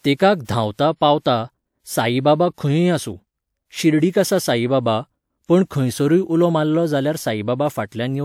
प्रत्येकाक धांवता पावता, साईबाबा खंयूय आसूं. शिर्डीक आसा साईबाबा, पण खंयसरूय उलो मारलो जाल्यार साईबाबा फाटल्यान येवन